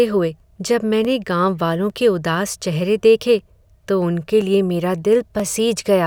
हुए जब मैंने गांववालों के उदास चेहरे देखे, तो उनके लिए मेरा दिल पसीज गया।